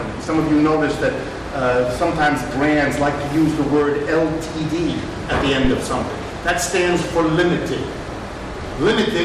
Some of you notice that uh, sometimes brands like to use the word LTD at the end of something. That stands for limited. Limited